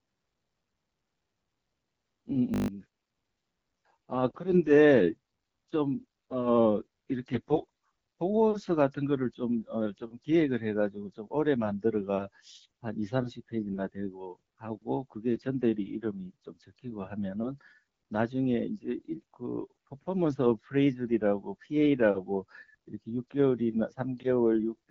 음, 음. 아, 그런데 좀, 어, 이렇게 보, 보고서 같은 거를 좀, 어, 좀 기획을 해가지고 좀 오래 만들어가 한 2, 30페이지나 되고 하고 그게 전대리 이름이 좀 적히고 하면은 나중에 이제 일- 그 퍼포먼스 오브 프레이즈리라고 PA라고 이렇게 6개월이나 3개월, 6개월